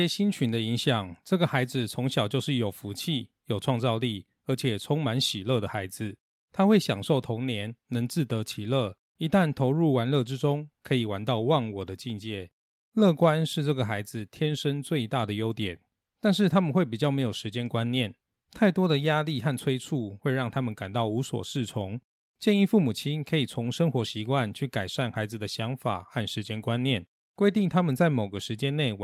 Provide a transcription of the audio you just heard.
星群的影响，这个孩子从小就是有福气、有创造力，而且充满喜乐的孩子。他会享受童年，能自得其乐。一旦投入玩乐之中，可以玩到忘我的境界。乐观是这个孩子天生最大的优点，但是他们会比较没有时间观念，太多的压力和催促会让他们感到无所适从。建议父母亲可以从生活习惯去改善孩子的想法和时间观念，规定他们在某个时间内完